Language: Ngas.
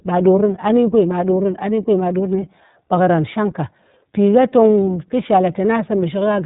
ɓa ɗor kɨnɨ, a ni go nyɨ ɓa ɗor kɨnɨ ɓe karan shang ka. Mpì gha tong kɨ shal ɗa te gha se mbɨshɨk gha